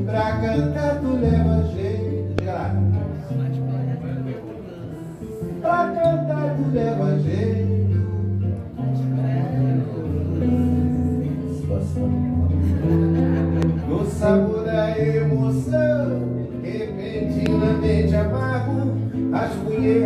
Pra cantar tu leva jeito Diga lá Pra cantar tu leva jeito no sabor da emoção repentinamente amargo mulheres